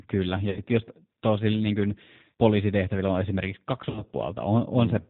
Kyllä, ja sitten jos tuollaisilla niin kuin poliisitehtävillä on esimerkiksi kaksi osapuolta, on, on mm. se